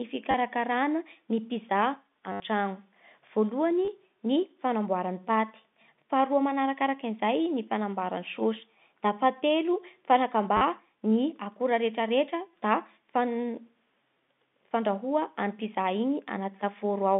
fikarakarana ny pizza an-tragno. Voalohany ny fanamboara ny paty. Faharoa manarakarakin'izay ny fanambara sôsy. Da fahatelo fanakamba ny akora rehetraretra da fan- fandrahoa an'i pizza igny agnaty lafaoro ao.